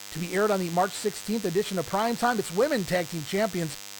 to be aired on the March 16th edition of Primetime, it's women tag team champions